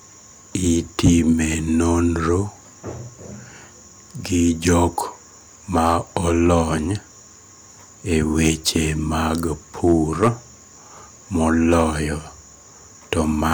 itime nonro gi jok ma olony eweche mag pur moloyo to